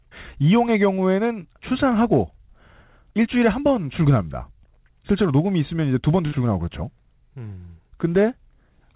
이용의 경우에는 출산하고 일주일에 한 번 출근합니다. 실제로 녹음이 있으면 이제 두 번도 출근하고 그렇죠. 음. 근데